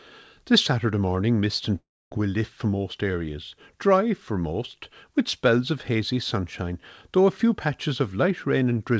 This Saturday morning, mist and will lift for most areas, dry for most, with spells of hazy sunshine, though a few patches of light rain and